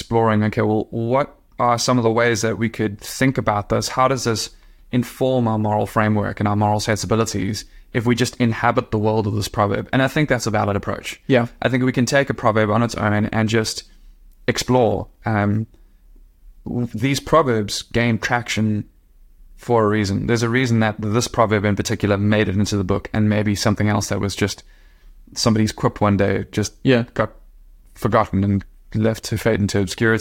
exploring. Okay, well, what are some of the ways that we could think about this? How does this inform our moral framework and our moral sensibilities if we just inhabit the world of this proverb? And I think that's a valid approach. Yeah. I think we can take a proverb on its own and just explore um, these proverbs gained traction for a reason. There's a reason that this proverb in particular made it into the book, and maybe something else that was just somebody's quip one day just yeah. got forgotten and left to fade into obscurity.